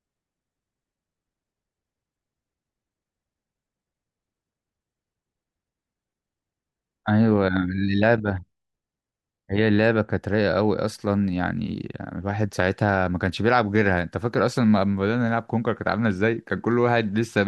ايوه اللعبة هي اللعبة كانت رايقة قوي أصلا يعني الواحد ساعتها ما كانش بيلعب غيرها أنت فاكر أصلا لما لما بدأنا نلعب كونكر كانت عاملة إزاي؟ كان كل واحد لسه